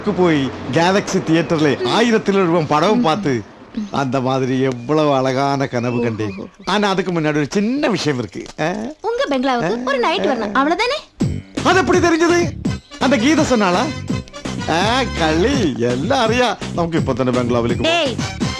போய் கேலக்சி தியேட்டர்ல ஆயிரத்தில் படம் பார்த்து அந்த மாதிரி எவ்வளவு அழகான கனவு கண்டேன் ஆனா அதுக்கு முன்னாடி ஒரு சின்ன விஷயம் இருக்கு உங்க பெங்களாவுக்கு ஒரு நைட் வரணும் அவ்வளவுதானே அது எப்படி தெரிஞ்சது அந்த கீத சொன்னாளா களி எல்லாம் அறியா நமக்கு இப்ப தானே பெங்களாவில் நீ